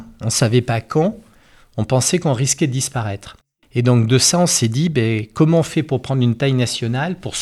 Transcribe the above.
on ne savait pas quand, on pensait qu'on risquait de disparaître. Et donc de ça, on s'est dit, ben, comment on fait pour prendre une taille nationale, pour